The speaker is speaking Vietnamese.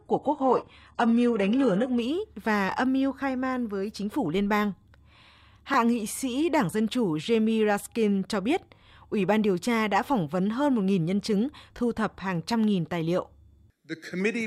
của Quốc hội, âm mưu đánh lừa nước Mỹ và âm mưu khai man với chính phủ liên bang. Hạ nghị sĩ Đảng Dân Chủ Jamie Raskin cho biết, Ủy ban điều tra đã phỏng vấn hơn 1.000 nhân chứng, thu thập hàng trăm nghìn tài liệu. The committee